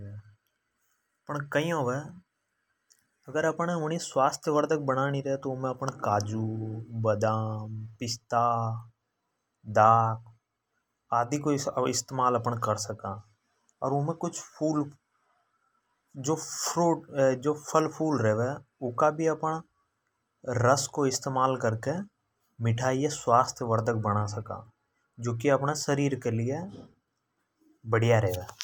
लागे फण कई होवे अगर ऊँ नि अपण ह स्वास्थ्य वरदक बणा णी रेवे। तो उमे अपण काजु, बदाम, पिस्ता, दाख आदि को इस्तमाल अपण कर सका। और उमे जो फल फूल रेवे ऊँ का भी अप ण रस को इस्तमाल कर सका। जो की बड़िया रेवे।